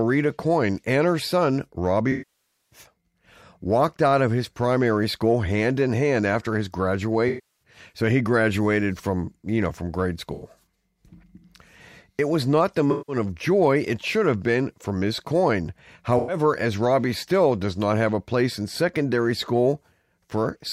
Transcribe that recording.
Morita Coyne and her son, Robbie walked out of his primary school hand in hand after his graduation. So he graduated from, you know, from grade school. It was not the moment of joy it should have been for Ms. Coyne. However, as Robbie still does not have a place in secondary school for